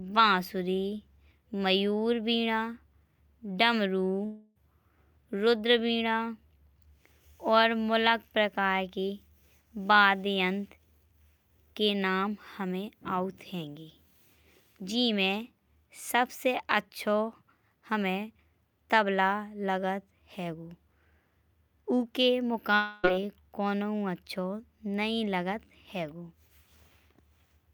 बांसुरी, मयूर, बीड़ा, डमरू, रुद्र, बीड़ा, और मुलक प्रकार के वाद्यंत्र के नाम हमे आगत हैंगे। जिमे सबसे अच्छा तबला हमें लागत हैंगो। उके मुकाबले कउनो अच्छा नहीं लागत हैंगो।